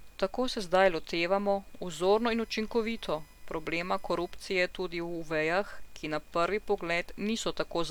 Tako se zdaj lotevamo, vzorno in učinkovito, problema korupcije tudi v vejah, ki na prvi pogled niso tako